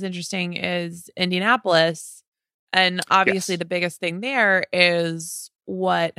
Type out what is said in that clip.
interesting is Indianapolis. And obviously, yes. the biggest thing there is what